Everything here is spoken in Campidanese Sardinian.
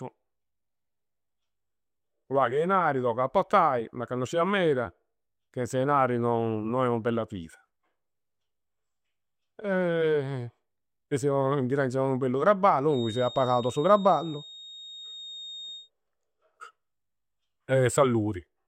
U pagu e inari togada pottai, mancai non sia meda. Chenze inari no no è ua bella vida. Finza chi tengiada u bellu traballu, poi. Si è appagau de su traballu e salludi.